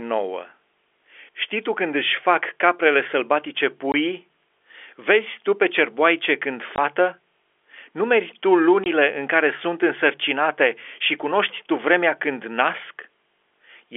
Știi tu când își fac caprele sălbatice pui? Vezi tu pe cerboaice când fată? Numeri tu lunile în care sunt însărcinate și cunoști tu vremea când nasc?